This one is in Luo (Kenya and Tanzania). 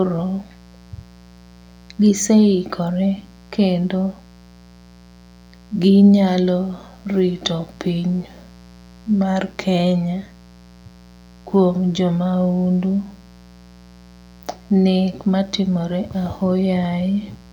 koro gise hikore kendo ginyalo rito pinya mar Kenya kuom jomaundu, nek matimore ahoyaye,